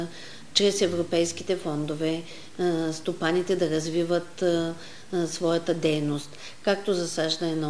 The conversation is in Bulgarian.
чрез европейските фондове стопаните да развиват своята дейност, както засаждане на